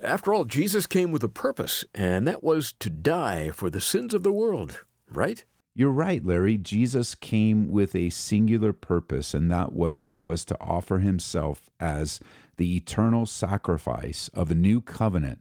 After all, Jesus came with a purpose, and that was to die for the sins of the world, right? You're right, Larry. Jesus came with a singular purpose, and that was to offer himself as the eternal sacrifice of the new covenant